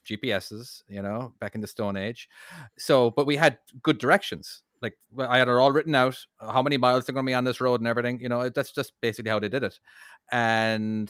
GPSs. You know, back in the Stone Age. So, but we had good directions. Like I had it all written out. How many miles are going to be on this road and everything. You know, that's just basically how they did it. And